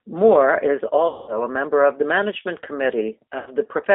Moore is also a member of the management committee of the Professional